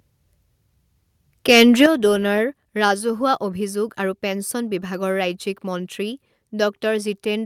কেন্দ্ৰীয় ড নাৰ, ৰাজহুৱা অভিযোগ আৰু পেন্সন বিভাগৰ ৰাজ্যিক মন্ত্ৰী ডক্টৰ জিতেন্দ্ৰ